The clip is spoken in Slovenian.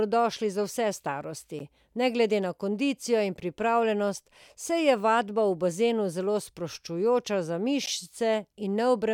dobrodošli za vse starosti, ne glede na kondicijo in pripravljenost, saj je vadba v bazenu zelo sproščujoča za mišice in ne